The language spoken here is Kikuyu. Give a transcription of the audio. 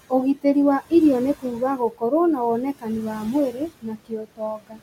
ũgitĩri wa irio nĩ kuuga gũkorũo na wonekani wa mwĩrĩ na kĩũtonga